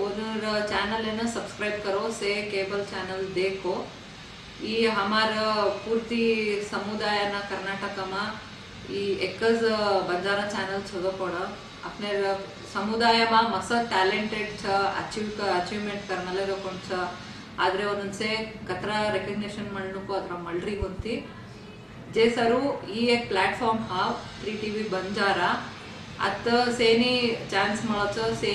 honour channel એને subscribe કરો સે કેબલ ચેનલ દેખો ಈ ಹಮಾರ ಪೂರ್ತಿ ಸಮುದಾಯನ ಕರ್ನಾಟಕಮ ಈ ಎಕ್ಕಸ್ ಬಂಜಾರ ಚಾನೆಲ್ ಚಲೋ ಕೊಡ ಅಪ್ನೆ ಸಮುದಾಯಮ ಮಸ ಟ್ಯಾಲೆಂಟೆಡ್ ಛ ಅಚೀವ್ ಅಚೀವ್ಮೆಂಟ್ ಕರ್ನಲ್ಲೇ ತಕೊಂಡ್ ಛ ಆದರೆ ಒಂದೊಂದ್ಸೆ ಕತ್ರ ರೆಕಗ್ನೇಷನ್ ಮಾಡ್ಲಿಕ್ಕೂ ಅದ್ರ ಮಳ್ರಿ ಹೊಂತಿ ಜೇಸರು ಈ ಪ್ಲಾಟ್ಫಾರ್ಮ್ ಹಾ હાવ ಟಿ ವಿ ಬಂಜಾರ ಅತ್ತ ಸೇನಿ ಚಾನ್ಸ್ ಮಾಡೋಚ ಸೇನಿ